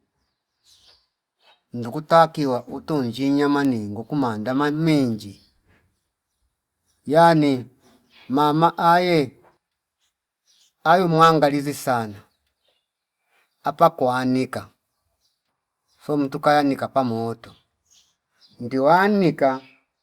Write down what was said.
njikutakiwa utonzi nyama ningo kumandama nenji yani mama aye, aye muangalizi sana apa kuanika fum tukayanika pamoto ndiwa nika